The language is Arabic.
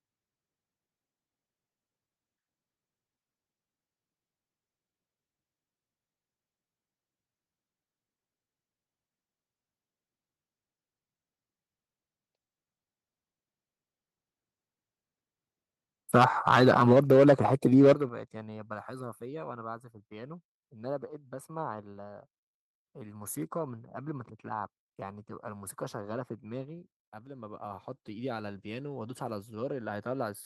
صح عادي انا برضه اقول لك الحته دي برضه بقت يعني بلاحظها فيا وانا بعزف البيانو ان انا بقيت بسمع الموسيقى من قبل ما تتلعب يعني تبقى الموسيقى شغالة في دماغي قبل ما بقى احط ايدي على البيانو وادوس على الزرار اللي هيطلع الصوت